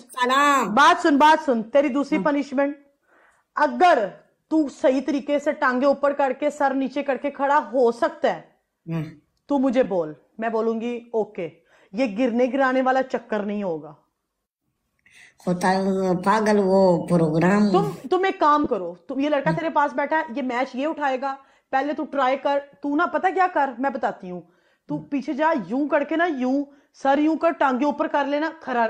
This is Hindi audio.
सलाम बात सुन बात सुन तेरी दूसरी पनिशमेंट हाँ। अगर तू सही तरीके से टांगे ऊपर करके सर नीचे करके खड़ा हो सकता है हाँ। तू मुझे बोल मैं बोलूंगी ओके ये गिरने गिराने वाला चक्कर नहीं होगा पागल वो प्रोग्राम तुम तुम एक काम करो तुम ये लड़का हम्म। तेरे पास बैठा है ये मैच ये उठाएगा पहले तू ट्राई कर तू ना पता क्या कर मैं बताती हूँ तू हम्म। पीछे जा यूं करके ना यूं सर यूं कर टांगे ऊपर कर लेना खड़ा